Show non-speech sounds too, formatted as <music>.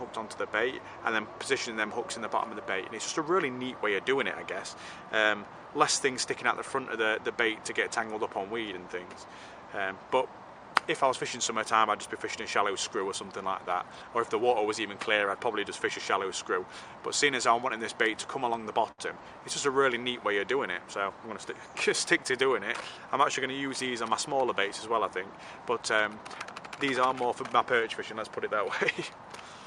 hooked onto the bait and then positioning them hooks in the bottom of the bait and it's just a really neat way of doing it I guess um, less things sticking out the front of the, the bait to get tangled up on weed and things um, but if I was fishing summertime, I'd just be fishing a shallow screw or something like that. Or if the water was even clear, I'd probably just fish a shallow screw. But seeing as I'm wanting this bait to come along the bottom, it's just a really neat way of doing it. So I'm going to stick, stick to doing it. I'm actually going to use these on my smaller baits as well, I think. But um, these are more for my perch fishing, let's put it that <laughs> way.